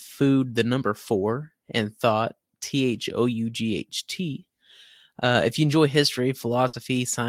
food, the number four, and thought, T H O U G H T. Uh, if you enjoy history, philosophy, science,